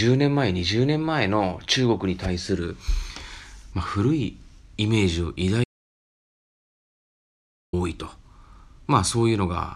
10年前20年前の中国に対する、まあ、古いイメージを抱多いとまあそういうのが